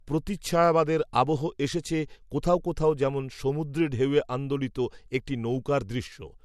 প্রতিচ্ছায়াবাদের আবহ এসেছে কোথাও কোথাও যেমন সমুদ্রেঢেউয়ে আন্দোলিত একটি নৌকার দৃশ্য